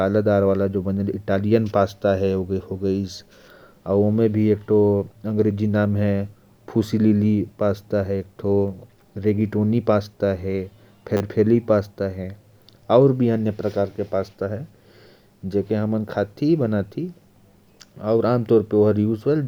पास्ता भी होता है। अंग्रेजी नाम में इसे 'फुंसी लीली पास्ता' कहा जाता है। और भी पास्ता हैं, जिन्हें हम खाते और बनाते हैं। आम तौर पर,